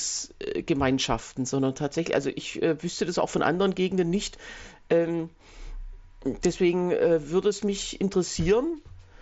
Verwaltungsgemeinschaften, sondern tatsächlich, also ich äh, wüsste das auch von anderen Gegenden nicht. Ähm, deswegen äh, würde es mich interessieren,